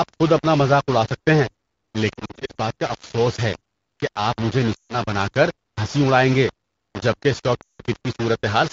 خود اپنا مذاق اڑا سکتے ہیں لیکن مجھے اس بات کا افسوس ہے کہ آپ مجھے نشانہ بنا کر ہنسی اڑائیں گے جبکہ اسٹاک مارکیٹ کی صورت حال